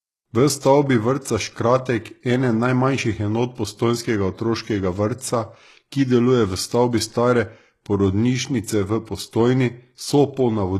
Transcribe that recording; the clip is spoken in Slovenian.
V stavbi vrtca Škratek, ene najmanjših enot postojnskega otroškega vrtca, ki deluje v stavbi stare porodnišnice v Postojni, so po